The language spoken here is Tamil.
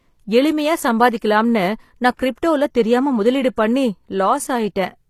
எளிமையா சம்பாதிக்கலாம்னு நான் கிரிப்டோல தெரியாம முதலீடு பண்ணி, லாஸ் ஆயிட்டேன்